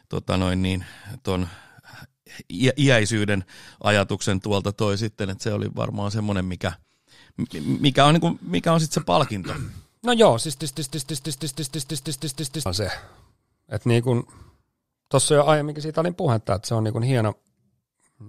tota noin niin, ton iä, iäisyyden ajatuksen tuolta toi sitten, että se oli varmaan semmoinen, mikä, mikä on, niin mikä on sitten se palkinto. No joo, siis se, että niin kuin tuossa jo aiemminkin siitä olin puhetta, että se on niin kuin hieno,